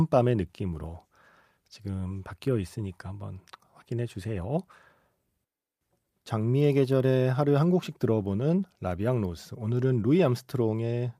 여름밤의 느낌으로 지금 바뀌어 있으니까 한번 확인해 주세요. 장미의 계절에 하루에 한 곡씩 들어보는 라비앙 로스. 오늘은 루이 암스트롱의